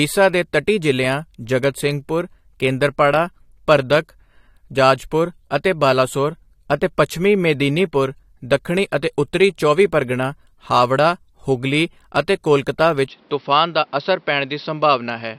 ਓਡੀਸ਼ਾ ਦੇ ਤਟੀ ਜ਼ਿਲ੍ਹਿਆਂ ਜਗਤਸਿੰਘਪੁਰ, ਕੇਂਦਰਪਾੜਾ, ਭਰਦਕ, ਜਾਜਪੁਰ ਅਤੇ ਬਾਲਾਸੋਰ ਅਤੇ ਪੱਛਮੀ ਮੇਦਿਨੀਪੁਰ, ਦੱਖਣੀ ਅਤੇ ਉੱਤਰੀ ਚੌਵੀ ਪਰਗਨਾ, ਹਾਵੜਾ, ਹੁਗਲੀ ਅਤੇ ਕੋਲਕਾਤਾ ਵਿੱਚ ਤੂਫ਼ਾਨ ਦਾ ਅਸਰ ਪੈਣ ਦੀ ਸੰਭਾਵਨਾ ਹੈ।